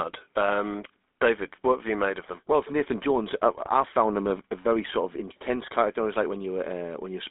mud. Um, David, what have you made of them? Well, Nathan Jones, I, I found him a, a, very sort of intense character. was like when you uh, when you were